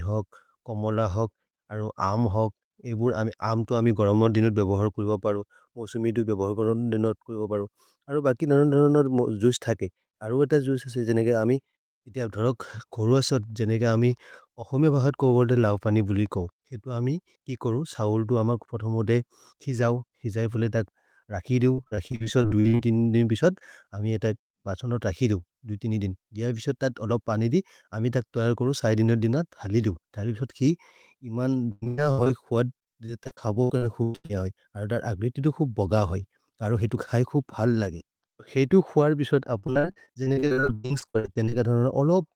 होक्, कमोल होक्, अरो आम् होक्। एबुर् आम् तो अमे गरम् नार् दिनर् बेभहर् करो, मौसुमि तु बेभहर् करो, दिनर् करो। अरो बकि धरन् धरन् नार् जुइचे थके, अरो एत जुइचे हसे जनेके अमे। जनेके अमे धरक् खोरु असद्, जनेके अमे अहोमे भहत् खोरोदर् लबपनि बुलि कौ। केतो अमे कि करु, सौल्दु अमक् फतमोदे खिजौ, खिजै फुले तक् रखि दु। रखि बिशोद्, तु दिन्, तीन् दिन् बिशोद्, अमे एत बछनत् रखि दु, तु, तीन् दिन्। गिहै बिशोद् थत् ओलब् पनि दि, अमे तक् तोयल् करु, सहि दिनर् दिनर् धलि दु। धलि बिशोद् कि, इमन् धुनिअ होइ, खुवर् जते थ खबो करने खुब् धुनिअ होइ। अरो दर् अग्रित्य् दो खुब् बग होइ। अरो हेतु खै खुब् फल् लगे। हेतु खुवर् बिशोद् अपुनर् जनेके धनर् दिन्ग्स् कोरे, जनेके धनर् ओलब्